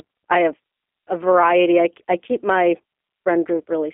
I have a variety. I, I keep my friend group really